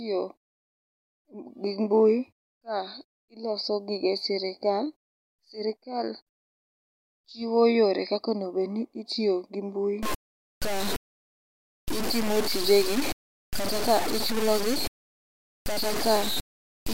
tiyo gi mbui iloso gige sirikal .Sirikal chiwo yore kakonego bed ni itiyo gi mbui ka itimo tijegi kata ka ichulo gi kata ka